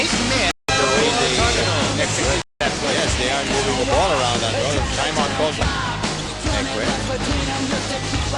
big man. the way they executed that play. Yes, they are moving the ball around. And time on Kosovo.